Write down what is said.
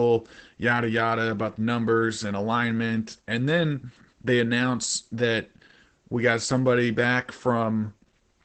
yada yada about the numbers and alignment, and then they announced that we got somebody back from